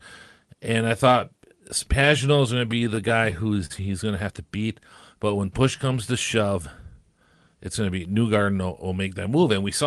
and i thought Pagenaud is going to be the guy who's he's going to have to beat but when push comes to shove it's going to be Newgarden will, will make that move and we saw